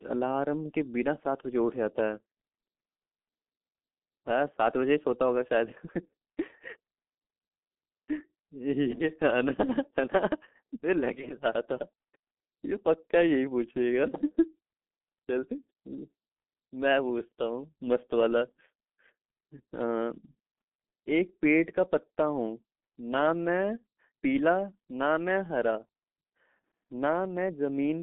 alarm के बिना सात बजे उठ जाता है हाँ सात बजे ही सोता होगा शायद ये है ना है ना मुझे लग ही रहा था ये पक्का यही पूछेगा चल मैं पूछता हूँ मस्त वाला अ, एक पेड़ का पत्ता हूँ ना मैं पीला ना मैं हरा ना मैं जमीन